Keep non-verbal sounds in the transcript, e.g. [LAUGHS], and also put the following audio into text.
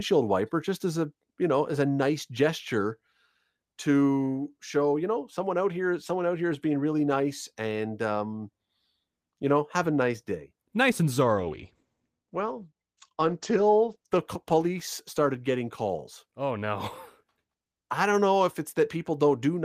windshield wiper, just as a you know as a nice gesture to show you know someone out here someone out here is being really nice and um, you know have a nice day. Nice and Zorro-y. Well, until the police started getting calls. Oh no. [LAUGHS] I don't know if it's that people don't do